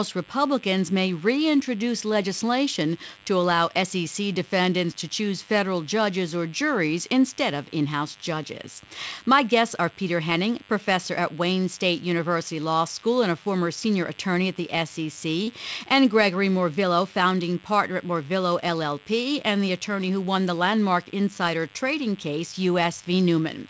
Republicans may reintroduce legislation to allow SEC defendants to choose choose federal judges or juries instead of in house judges. My guests are Peter Henning, professor at Wayne State University Law School and a former senior attorney at the SEC, and Gregory Morvillo, founding partner at Morvillo LLP and the attorney who won the landmark insider trading case, U.S. v. Newman.